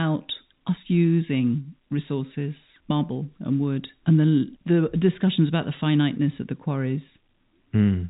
about us using resources, marble and wood, and the, the discussions about the finiteness of the quarries? Mm.